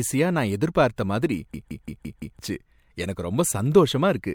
கடைசியா நான் எதிர்பார்த்த மாதிரி கிடைச்சுருச்சு, எனக்கு ரொம்ப சந்தோஷமா இருக்கு.